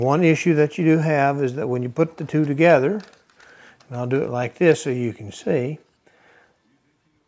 one issue that you do have is that when you put the two together, and I'll do it like this so you can see,